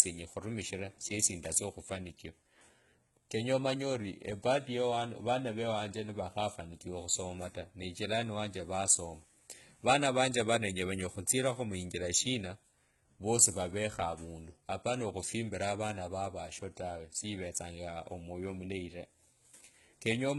enyala khurumishira siesi endese okhufanikiwa kenye amonye ori ebahati ye wa avana vewanja novakhafanikiwa khusoma ta jirani wanje vasoma vana vanje vano kenye wanyela khutsilakho muinjira shina vosi vavekho avundu apana okhufimbili avana va vasho tawe siivetsanga omwoyo omulayi ta kenye